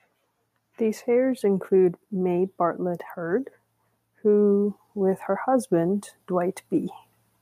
These heirs included Maie Bartlett Heard, who with her husband Dwight B.